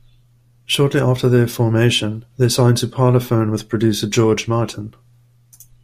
Shortly after their formation, they signed to Parlophone with producer George Martin.